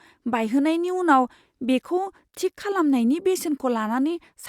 बायहोनायनि उनाव बेखौ थिक खालामनायनि बेसेनखौ लानानै